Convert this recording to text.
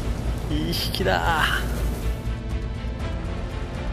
いい引きだ